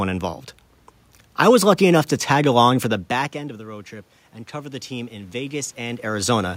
involved. I was lucky enough to tag along for the back end of the road trip and cover the team in Vegas and Arizona,